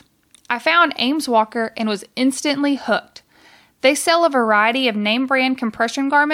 I found Ames Walker and was instantly hooked. They sell a variety of name brand compression